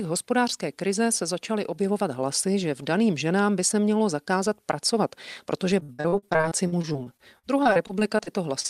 hospodářské krize se začaly objevovat hlasy, že v daným ženám by se mělo zakázat pracovat, protože berou práci mužům. Druhá republika tyto hlasy